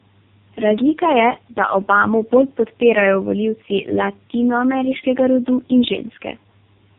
Razlika je, da Obamo bolj podpirajo volivci latinoameriškega rodu in ženske.